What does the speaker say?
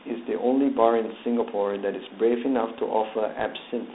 is the only bar in Singapore that is brave enough to offer Absinthe